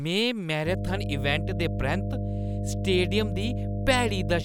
में marathon event दे परैंत्त स्टेडियम दी भैड़ी दशा